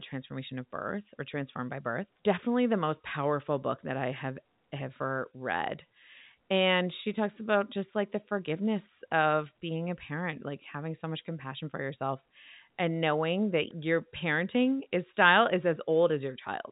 Transformation of Birth or Transformed by Birth. Definitely the most powerful book that I have ever read. And she talks about just like the forgiveness of being a parent, like having so much compassion for yourself and knowing that your parenting is style is as old as your child.